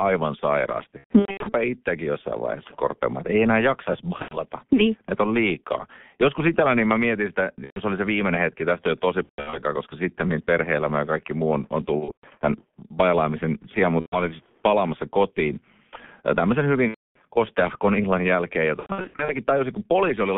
aivan sairaasti. Niin, niin. Se rupeaa itseäkin jossain vaiheessa korpeamaan, että ei enää jaksaisi bailata. Niin. Näitä on liikaa. Joskus itsellä niin mä mietin sitä, niin se oli se viimeinen hetki, tästä on jo tosi paljon aikaa, koska sitten perheelämä ja kaikki muu on, on tullut tämän bailaamisen sijaan, mutta siis palaamassa kotiin tämmöisen hyvin kosteahkon illan jälkeen. Ja tota, mm. sitten mä jotenkin tajusin, kun poliisi oli